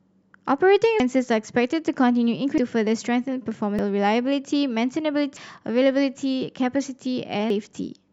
operating expenses are expected to continue increasing to further strengthen performance rail reliability maintainability availability capacity and safety